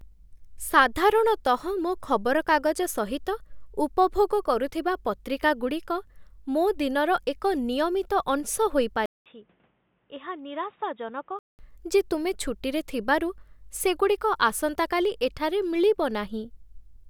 ସାଧାରଣତଃ ମୋ ଖବରକାଗଜ ସହିତ ଉପଭୋଗ କରୁଥିବା ପତ୍ରିକାଗୁଡ଼ିକ ମୋ ଦିନର ଏକ ନିୟମିତ ଅଂଶ ହୋଇପାରିଛି ଏହା ନିରାଶାଜନକ ଯେ ତୁମେ ଛୁଟିରେ ଥିବାରୁ ସେଗୁଡ଼ିକ ଆସନ୍ତାକାଲି ଏଠାରେ ମିଳିବ ନାହିଁ।